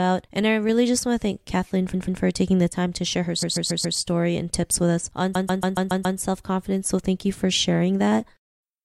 about. And I really just want to thank Kathleen for taking the time to share her story and tips with us on self confidence. So thank you for sharing that.